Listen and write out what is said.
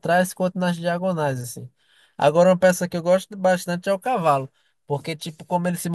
trás, quanto nas diagonais, assim. Agora uma peça que eu gosto bastante é o cavalo, porque tipo, como ele se